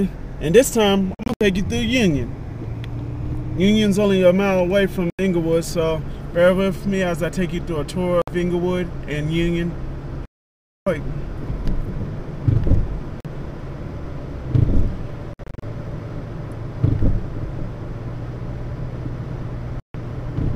and this time I'm gonna take you through Union. Union's only a mile away from Englewood, so bear with me as I take you through a tour of Englewood and Union Clayton.